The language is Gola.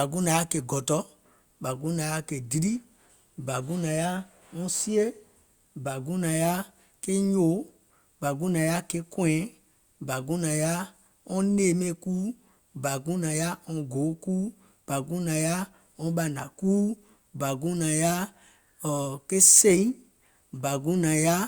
guùŋ nȧŋ yaȧ ke gɔ̀tɔ̀, bȧ guùŋ nȧŋ yaȧ ke dili, bȧ guùŋ nȧŋ yaȧ wɔŋ sie, bȧ guùŋ nȧŋ yaȧ ke nyòò, bȧ guùŋ nȧŋ yaȧ ke kɔ̀ɛ̀ɛ̀ŋ, bȧ guùŋ nȧŋ yaȧ wɔŋ ɗùùmeè kuu, bȧ guùŋ nȧŋ yaȧ wɔŋ gòoo kuu, bȧ guùŋ nȧŋ yaȧ wɔŋ ɓȧȧnȧ kuu, bȧ guùŋ nȧŋ yaȧ ke sèìŋ, bȧ guùŋ nȧŋ yaȧ